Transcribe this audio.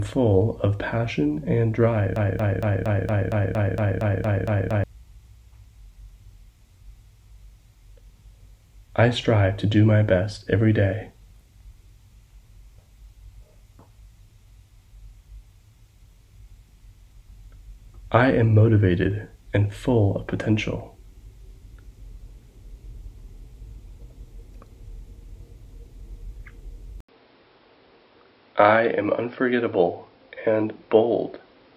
full of passion and drive. I strive to do my best every day. I am motivated and full of potential. I am unforgettable and bold.